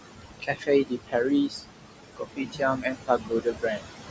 Cafe De Paris Kopitiam and Pagoda Brand